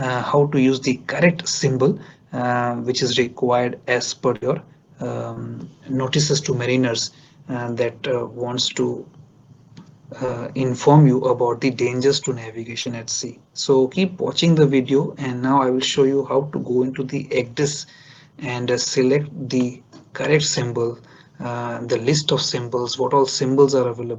uh, how to use the correct symbol which is required as per your um, notices to mariners uh, that uh, wants to uh, inform you about the dangers to navigation at sea. So keep watching the video and now I will show you how to go into the ECDIS and uh, select the correct symbol, uh, the list of symbols, what all symbols are available